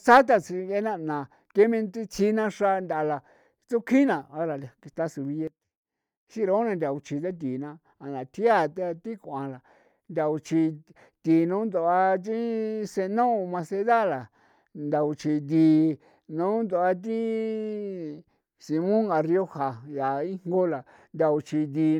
sarta na sinena na ke mentichina xra ntha la tsukjin na- órale aquí está su billete xirona ndaguchi nda ti na a na thia ta tik'ua la ndaguchi tinu nt'ua chi zenón maceda la ndaguchi dinu nt'ua thi simon arrioja yaa ijngo la ndaguchi